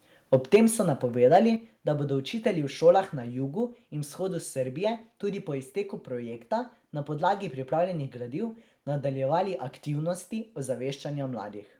Ob tem so napovedali, da bodo učitelji v šolah na jugu in vzhodu Srbije tudi po izteku projekta na podlagi pripravljenih gradiv nadaljevali aktivnosti ozaveščanja mladih.